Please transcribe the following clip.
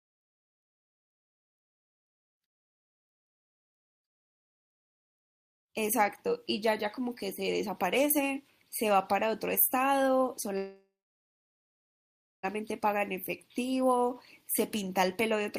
Exacto, y ya ya como que se desaparece, se va para otro estado, solamente paga en efectivo, se pinta el pelo de otro